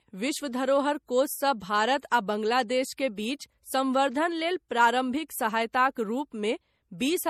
विश्व धरोहर कोषसँ भारत आ बाङ्ग्लादेश के बीच संवर्धन लेल प्रारम्भिक सहायताक रूपमे